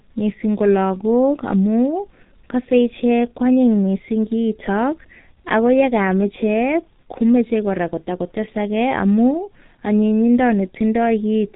mising ko lagok amun kose ichek koanyin kiito. Ago ye kaam ichek komoche kora kotakotes age amun anyinyindo netindo kiito